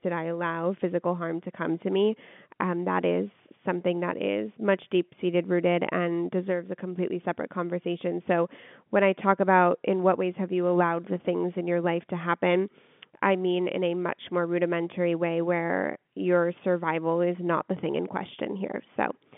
did I allow physical harm to come to me? um, that is something that is much deep seated rooted and deserves a completely separate conversation. So, when I talk about in what ways have you allowed the things in your life to happen, I mean in a much more rudimentary way where your survival is not the thing in question here. So,